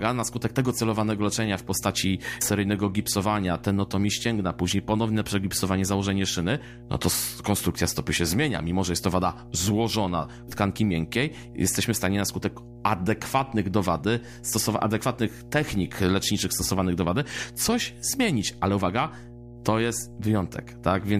na skutek tego celowanego leczenia w postaci seryjnego gipsowania, tenotomii ścięgna, później ponowne przegipsowanie, założenie szyny, no to konstrukcja stopy się zmienia, mimo że jest to wada złożona tkanki miękkiej, jesteśmy w stanie na skutek adekwatnych do wady, stosowa- adekwatnych technik leczniczych stosowanych do wady, coś zmienić. Ale uwaga, to jest wyjątek, tak? Więc